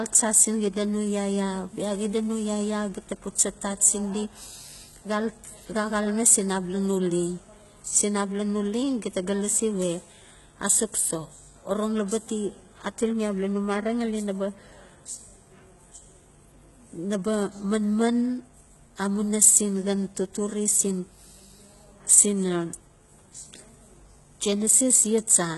cha sin xida no yaya bia xida no yaya gita pucha tat sin di xal xa xal me sin abala no leng. Sin abalo no leng xida ga lasi wwe asuk so orong laba ti atilxi abala mo mareng ngali naba naba manman amuina sin xan totore sin, sin xan totore sin sin genesis ya cha